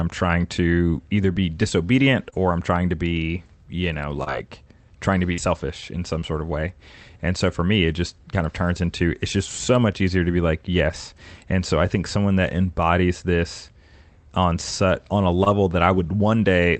I'm trying to either be disobedient or I'm trying to be, you know, like trying to be selfish in some sort of way. And so for me, it just kind of turns into it's just so much easier to be like yes. And so I think someone that embodies this on set on a level that I would one day